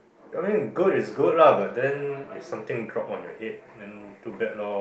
I mean good is good lah but then if something drop on your head then too bad